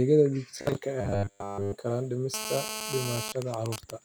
Adeegyada dijitaalka ah ayaa kaa caawin kara dhimista dhimashada carruurta.